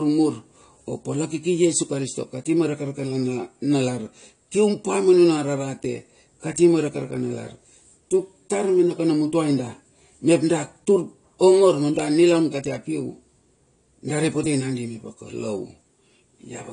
murmur opala kiki iesu karisto kati ma rakarakana lar, kium pa ma nuna rarate, kati ma rakarakanalar, tuk tar me nakana mutuai da, mep da tur ongor ma nunda nilaun kati apiu. Da re potei nandi mep a kalou ia